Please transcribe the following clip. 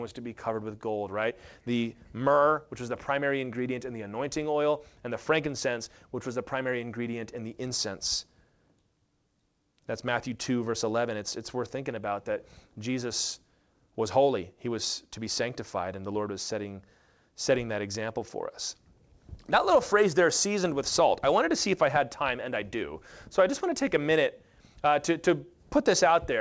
was to be covered with gold, right? The myrrh, which was the primary ingredient in the anointing oil, and the frankincense, which was the primary ingredient in the incense. That's Matthew 2, verse 11. It's, it's worth thinking about that Jesus was holy. He was to be sanctified, and the Lord was setting, setting that example for us. That little phrase there, seasoned with salt, I wanted to see if I had time, and I do. So I just want to take a minute uh, to, to put this out